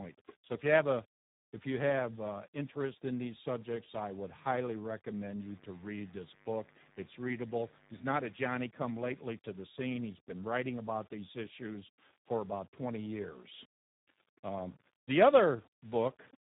point. So if you have a if you have uh, interest in these subjects, I would highly recommend you to read this book. It's readable. He's not a Johnny come lately to the scene. He's been writing about these issues for about 20 years. Um, the other book